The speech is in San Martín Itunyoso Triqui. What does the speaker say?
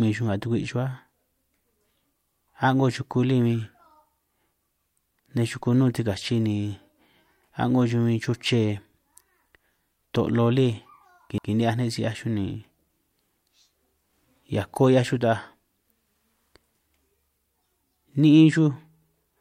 a'min xuj nga tukwui' xuj áj, a'ngo yuku lí huin nej yuku nnún sikachi ni a'ngo xuj bin chuche to'lo lí, kini'hiaj ne' si 'hiaj xuj ni hiako 'hiaj xuj taaj, ni'in xuj